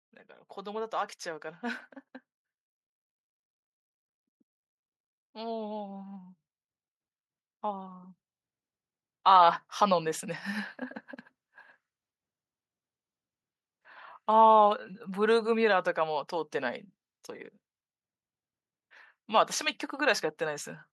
だから子供だと飽きちゃうから。おー、ああああハノンですね。ああ、ブルーグミュラーとかも通ってないという。まあ私も一曲ぐらいしかやってないですね。